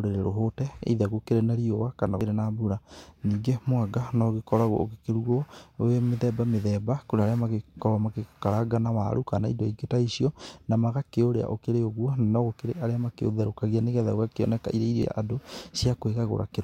rũrĩrĩ rũhũte, either gũkĩrĩ na riũa kana gũkĩrĩ na mbura. Ningĩ mwanga no ũgĩkoragwo ũgĩkĩrugwo wĩ mĩthemba mĩthemba, kũrĩ arĩa magĩkoragwo magĩkaranga na waru kana indo ingĩ ta icio na magakĩũrĩa ũkĩrĩ ũgwo, na no gũkĩrĩ arĩa makĩũtherũkagia nĩgetha ũgakĩoneka irĩ irio cia andũ cia kwĩgagũra